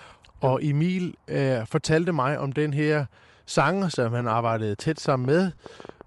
og Emil øh, fortalte mig om den her sanger, som han arbejdede tæt sammen med,